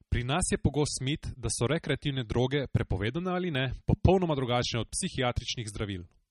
Pri nas je pogost mit, da so rekreativne droge, prepovedane ali ne, popolnoma drugačne od psihiatričnih zdravil.